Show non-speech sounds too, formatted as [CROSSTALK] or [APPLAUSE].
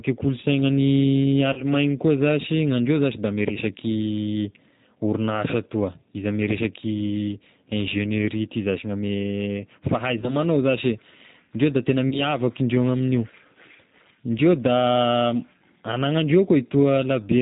kolonsaina any Alemaina koa zashy, ny andreo zashy da ame resaky orinasa toa izy ame resaky ingenieurie ty zashy ny ame fahaiza magnao zashy, ndreo da tegna miavaky indreo [NOISE] ny amin'io, indreo da agnanandreo koa e toa labiera